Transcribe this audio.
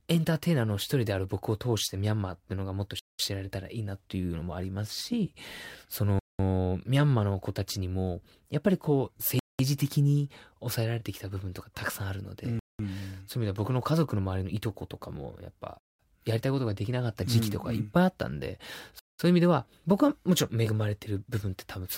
エンターテイナーの一人である僕を通してミャンマーっていうのがもっと知られたらいいなっていうのもありますし、その、ミャンマーの子たちにも、やっぱりこう、政治的に抑えられてきた部分とかたくさんあるので、うん、そういう意味では僕の家族の周りのいとことかも、やっぱ、やりたいことができなかった時期とかいっぱいあったんで、うんうん、そういう意味では、僕はもちろん恵まれてる部分って多分す